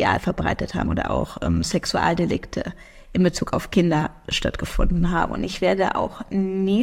verbreitet haben oder auch ähm, Sexualdelikte in Bezug auf Kinder stattgefunden haben. Und ich werde auch nie